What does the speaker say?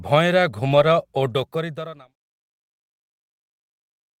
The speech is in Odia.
ଭଏଁରାଘୁମର ଓ ଡୋକରୀଦର ନାମକ ଦୁଇଟି ପ୍ରମୁଖ ଜଳପ୍ରପାତ